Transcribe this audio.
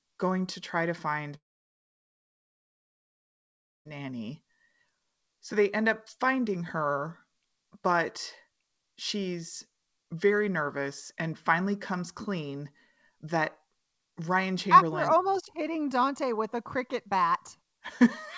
going to try to find nanny. So they end up finding her but she's very nervous and finally comes clean that Ryan Chamberlain After almost hitting Dante with a cricket bat.